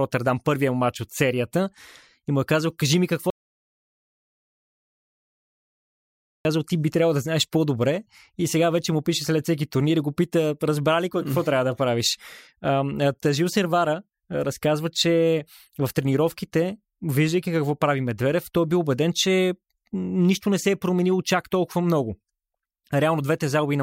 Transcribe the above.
Роттердам, първия матч от серията. И му е казал, кажи ми какво казал, ти би трябвало да знаеш по-добре. И сега вече му пише след всеки турнир и го пита, Разбрали ли какво трябва да правиш. Тажил Сервара разказва, че в тренировките виждайки какво прави Медведев, той е бил убеден, че нищо не се е променило чак толкова много. Реално двете загуби на